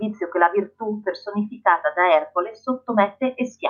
vizio che la virtù, personificata da Ercole, sottomette e